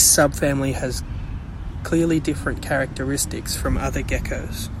subfamily has clearly different characteristics from other geckos.